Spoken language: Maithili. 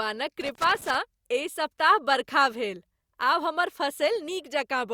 कृपासँ एहि सप्ताह बरखा भेल। आब हमर फसिल नीक जकाँ